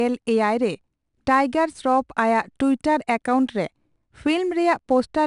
ᱜᱮᱞ ᱮᱭᱟᱭ ᱨᱮ, ᱴᱟᱭᱜᱟᱨ ᱥᱨᱚᱯ ᱟᱭᱟᱜ ᱴᱩᱭᱴᱟᱨ ᱮᱠᱟᱣᱩᱱᱴ ᱨᱮ ᱯᱷᱤᱞᱢ ᱨᱮᱭᱟᱜ ᱯᱚᱥᱴᱟᱨ